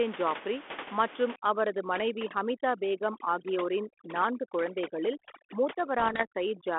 உசேன் ஜாஃப்ரி மற்றும் அவரது மனைவி ஹமிதா பேகம் ஆகியோரின் நான்கு குழந்தைகளில் மூத்தவரான சயீத்